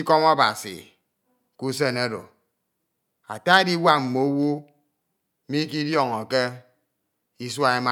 esikọm Abasi ke usen oro. Ata eduwak mme owu midioñoke isua